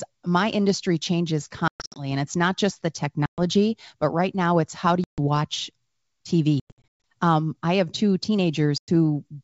my industry changes constantly. And it's not just the technology, but right now it's how do watch TV? Um, I have two teenagers who